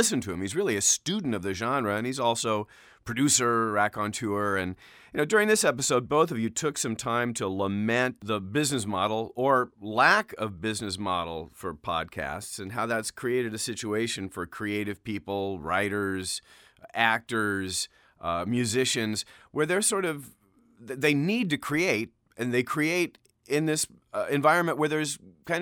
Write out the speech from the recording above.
listen to him. He's really a student of the genre, and he's also producer, raconteur, and you know during this episode, both of you took some time to lament the business model or lack of business model for podcasts and how that's created a situation for creative people, writers, actors, uh, musicians, where they're sort of they need to create and they create in this uh, environment where there's kind